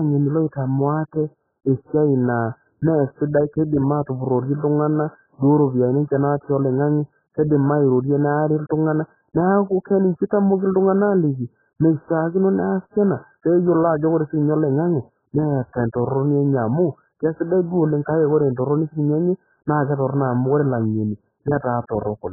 ilang'eni oitamoo ate esiai naa mesidai, keidim atupuroki iltung'ana duo iropiani enye natii oloing'ang'e, keidim airorie neari iltung'ana, neaku ninye eitamoki iltung'ana aliki, meishakino neasi ena peyolou ajo ore sii ninye oloing'ang'e neata entoroni enye amu kesidai duo oleng kake ore entoroni enye amu kesidai duo oleng kake ore entoroni siininye enye naketorino amu ore lang'eni netaa torrok